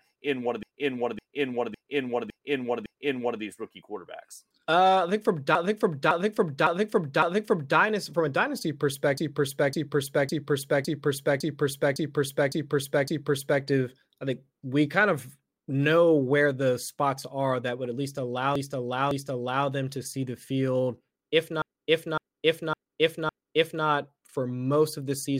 in one of these rookie quarterbacks? Uh, I think from dynasty from a dynasty perspective, I think we kind of know where the spots are that would at least allow them to see the field, if not for most of the season